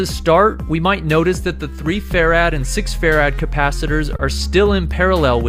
start, we might notice that the 3 farad and 6 farad capacitors are still in parallel